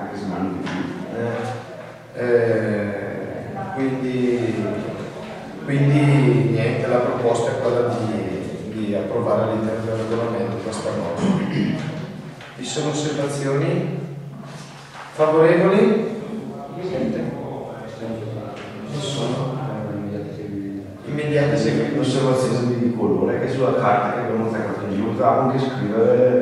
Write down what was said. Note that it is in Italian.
Eh, quindi, quindi, niente, la proposta è quella di, di approvare all'interno del regolamento questa norma. Vi sono osservazioni? Favorevoli? Niente. Nessuno? Immediate seguite osservazioni di colore che sulla carta che abbiamo attaccato in giunta anche scrivere